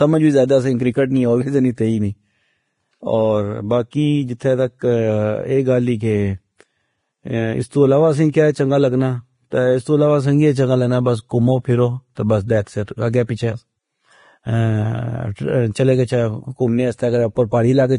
سمج وی زئدہ اسا کی کرکٹ نی ہور کسہ نی تھئی نی ۔اور باقی جتھہ تک اے گل ای کہ استو علاوہ اسا کی کہ چنگا لگنا ،استو علاوہ اسا کی اے چنگا لگنا بس کمو پھرو تہ بس دیٹسیت ،اگہ پچہ چلے گچھہ کمنے آستہ اگر پاڑی علاقے